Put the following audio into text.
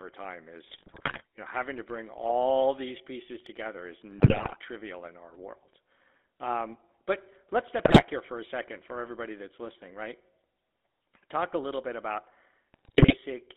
time. Is you know having to bring all these pieces together is not trivial in our world. Um, but let's step back here for a second for everybody that's listening. Right, talk a little bit about basic